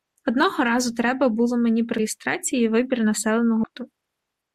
Одного разу треба було мені реєстрації вибір населеного пункту.